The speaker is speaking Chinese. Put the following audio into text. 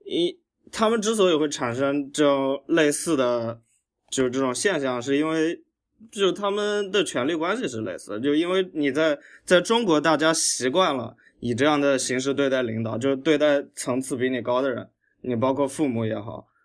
一他们之所以会产生这种类似的，就是这种现象，是因为就他们的权力关系是类似的。就因为你在在中国，大家习惯了以这样的形式对待领导，就是对待层次比你高的人，你包括父母也好。